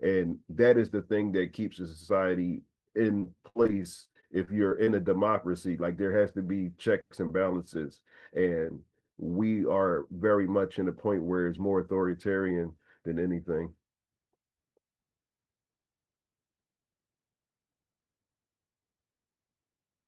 And that is the thing that keeps a society in place if you're in a democracy. Like there has to be checks and balances. And we are very much in a point where it's more authoritarian than anything.